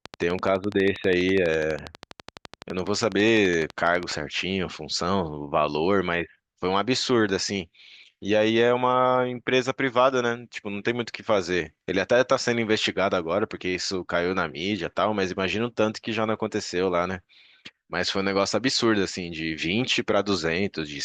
tem um caso desse aí, é, eu não vou saber cargo certinho, função, valor, mas foi um absurdo, assim. E aí é uma empresa privada, né? Tipo, não tem muito o que fazer. Ele até tá sendo investigado agora, porque isso caiu na mídia e tal, mas imagina o tanto que já não aconteceu lá, né? Mas foi um negócio absurdo, assim, de 20 para 200 de